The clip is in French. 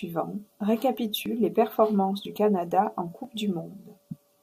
suivant récapitule les performances du Canada en Coupe du monde.